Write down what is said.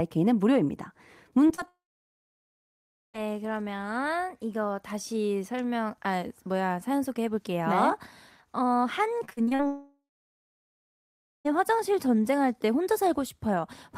마이케이는 무료입니다. 문자 또 네, 그러면 이거 다시 설명, 아, 뭐야, 사연 소개해볼게요. 네. 어, 한근영님께서요. 화장실 전쟁할 때 혼자 살고 싶어요.